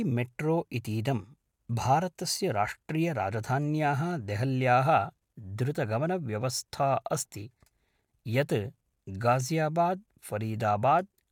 इतीदं भारतस्य राष्ट्रियराजधान्याः देहल्याः द्रुतगमनव्यवस्था अस्ति, यत् गाज़ियाबाद्, फ़रीदाबाद्,